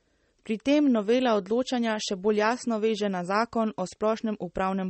Pri tem novela odločanje še bolj jasno veže na zakon o splošnem upravnem